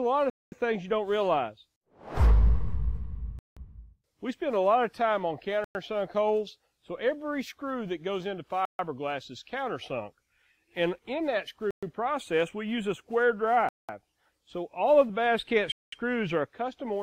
lot of things you don't realize. We spend a lot of time on countersunk holes, so every screw that goes into fiberglass is countersunk. And in that screw process, we use a square drive. So all of the Basscat screws are a custom